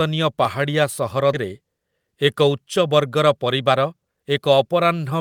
ଦର୍ଶନୀୟ ପାହାଡ଼ିଆ ସହର ଏକ ଉଚ୍ଚବର୍ଗର ପରିବାର ଏକ ଅପରାହ୍ନ